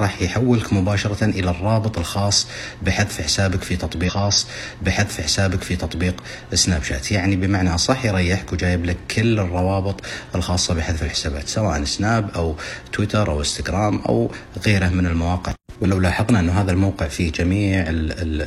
راح يحولك مباشره الى الرابط الخاص بحذف حسابك في تطبيق سناب شات يعني بمعنى اصح يريحك وجايب لك كل الروابط الخاصه بحذف الحسابات سواء سناب او تويتر او انستغرام او غيره من المواقع ولو لاحظنا أن هذا الموقع فيه جميع